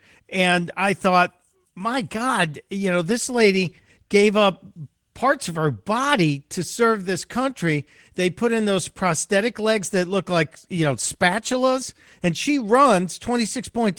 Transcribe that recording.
And I thought, my God, you know, this lady gave up parts of her body to serve this country they put in those prosthetic legs that look like, you know, spatulas. And she runs 26.2